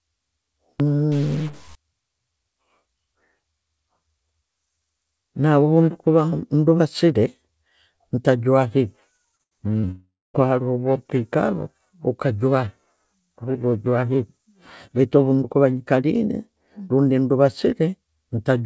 na bwekuba ndibasire nta jwahire haroho bwo kwikara okajwaha baitu bwenkuba nikaliire orbundi ndibaziire,